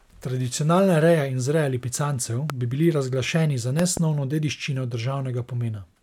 Tradicionalna reja in vzreja lipicancev bi bili razglašeni za nesnovno dediščino državnega pomena.